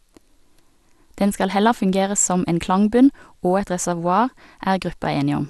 Den skal heller fungere som en klangbunn, og et reservoar, er gruppa enig om.